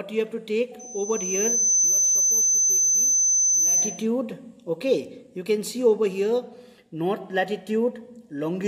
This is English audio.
you have to take over here you are supposed to take the latitude okay you can see over here north latitude longitude